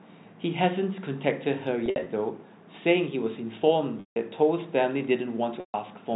he hasn't contacted her yet though saying he was informed that Toh's family didn't want to ask for